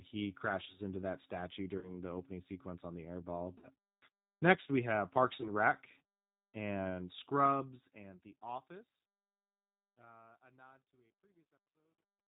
he crashes into that statue during the opening sequence on the airball, but next we have Parks and Rec and Scrubs and The Office. Uh, a nod to a previous episode, we